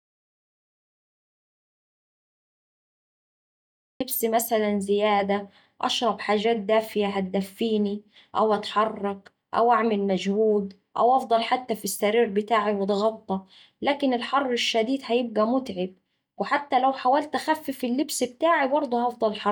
الشديد لبس مثلا زيادة أشرب حاجات دافية هتدفيني أو أتحرك أو أعمل مجهود أو أفضل في حتى في السرير بتاعي واتغطا. لكن الحر الشديد هيبقا متعب وحتى لو حاولت أخفف اللبس بتاعي برضه هفضل